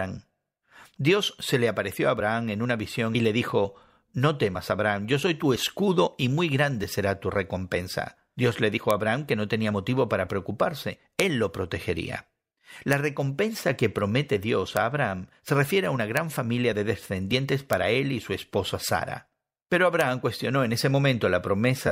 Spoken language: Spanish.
Dios se le apareció a Abraham en una visión y le dijo, No temas, Abraham, yo soy tu escudo y muy grande será tu recompensa. Dios le dijo a Abraham que no tenía motivo para preocuparse, él lo protegería. La recompensa que promete Dios a Abraham se refiere a una gran familia de descendientes para él y su esposa Sara. Pero Abraham cuestionó en ese momento la promesa